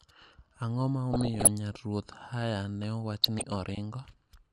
Ang'o ma omiyo nyar ruoth Haya ne owach ni oringo?